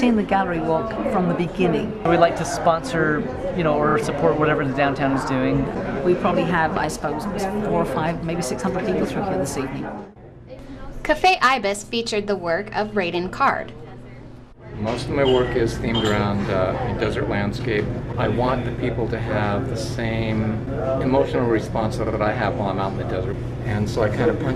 seen the gallery walk from the beginning. We like to sponsor, you know, or support whatever the downtown is doing. We probably have, I suppose, four or five, maybe 600 people through here this evening. Cafe Ibis featured the work of Raiden Card, most of my work is themed around uh, desert landscape. I want the people to have the same emotional response that I have while I'm out in the desert. And so I kind of punch